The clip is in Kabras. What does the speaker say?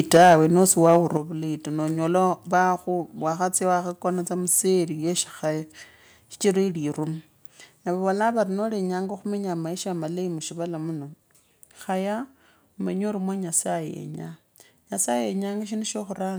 vulaitawe noo siwaaukira vulej ta nonyola wakhu. wakhatsya wakhakona tsa museli yeshikhaye. sichira eliruma nee vavoolaavari noolenya maisha malei mushivala muno, khaya g omanye jmwanyasaye yenyaa, nyasaye yenyaa shindu shakhuranga